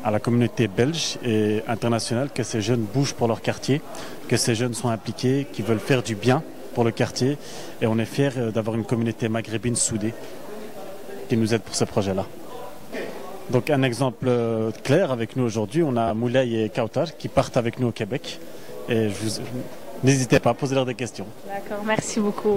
la communauté belge et internationale que ces jeunes bougent pour leur quartier, que ces jeunes sont impliqués, qu'ils veulent faire du bien pour le quartier. Et on est fiers euh, d'avoir une communauté maghrébine soudée qui nous aide pour ce projet-là. Donc un exemple euh, clair avec nous aujourd'hui, on a Moulay et Kautar qui partent avec nous au Québec. Et je N'hésitez pas, posez-leur des questions. D'accord, merci beaucoup.